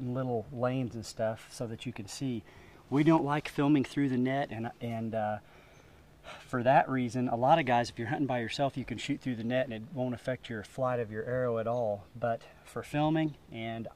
little lanes and stuff so that you can see. We don't like filming through the net and, and uh, for that reason, a lot of guys, if you're hunting by yourself, you can shoot through the net and it won't affect your flight of your arrow at all. But for filming, and